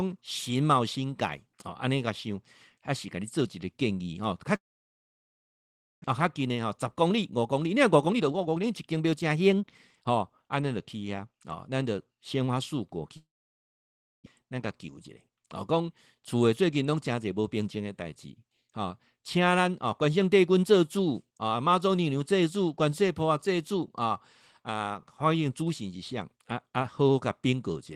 讲新貌新改，哦，安尼甲想，还是甲你做一个建议，吼较啊，较近呢，吼十公里、五公里，你若五公里都五五公里，一根表诚香，吼安尼就去遐吼咱就鲜花树过去，咱甲救一下，哦，讲厝诶最近拢诚济无冰境诶代志，吼。请咱哦，关圣帝君做主啊妈祖娘娘做主关谢婆啊做主啊啊欢迎诸神之相啊啊好好甲禀告一下